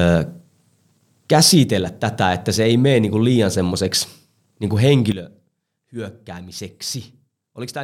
ö, käsitellä tätä, että se ei mene niin kun liian semmoiseksi niin kuin henkilöhyökkäämiseksi. Oliko tämä